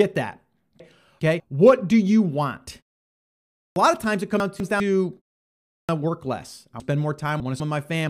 Forget that. Okay. What do you want? lot of times it comes down to to work less. I want to spend more time with my family,